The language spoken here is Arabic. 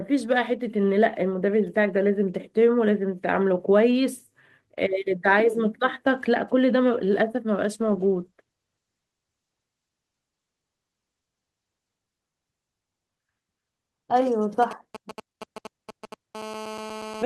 مفيش بقى حتة ان لا المدرس بتاعك ده لازم تحترمه لازم تعامله كويس آه، انت عايز مصلحتك لا كل ده م- للأسف ما بقاش موجود ايوه صح